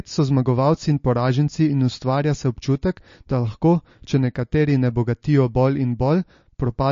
so zmagovalci in poraženci in ustvarja se občutek, da lahko, če nekateri ne bogatijo bolj in bolj, propade